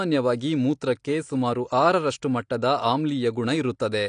ಸಾಮಾನ್ಯವಾಗಿ ಮೂತ್ರಕ್ಕೆ ಸುಮಾರು ಆರರಷ್ಟು ಮಟ್ಟದ ಆಮ್ಲೀಯ ಗುಣ ಇರುತ್ತದೆ.